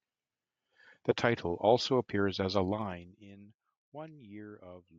The title also appears as a line in "One Year of